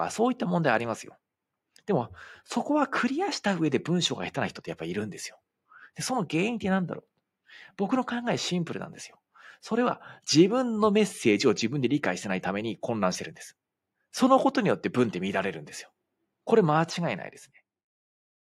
かそういった問題ありますよ。でもそこはクリアした上で文章が下手な人ってやっぱいるんですよ。でその原因って何だろう僕の考えシンプルなんですよ。それは自分のメッセージを自分で理解してないために混乱してるんですそのことによって文って乱れるんですよこれ間違いないですね